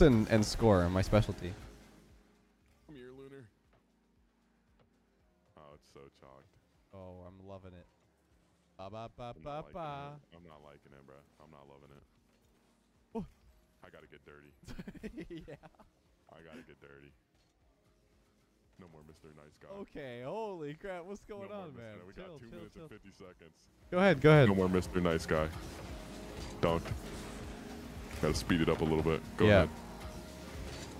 and and score, my specialty. Come here, Lunar. Oh, it's so chalked. Oh, I'm loving it. Ba ba ba I'm ba ba. I'm not liking it, bro. I'm not loving it. Oh. I gotta get dirty. yeah. I gotta get dirty. No more Mr. Nice Guy. Okay, holy crap, what's going no on, man? we chill, got two chill, minutes chill. and 50 seconds. Go ahead, go ahead. No more Mr. Nice Guy. Dunk. Gotta speed it up a little bit. Go yeah. ahead.